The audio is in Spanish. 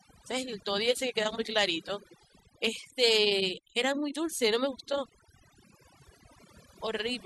¿sabes? El toddy ese que queda muy clarito. Este, era muy dulce, no me gustó, horrible,